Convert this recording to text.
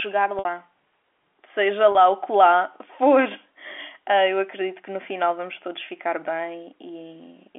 chegar lá seja lá o que lá for. Uh, eu acredito que no final vamos todos ficar bem e, e